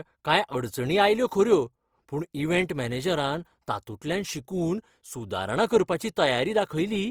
कांय अडचणी आयल्यो खऱ्यो, पूण इव्हँट मॅनेजरान तातूंतल्यान शिकून सुदारणा करपाची तयारी दाखयली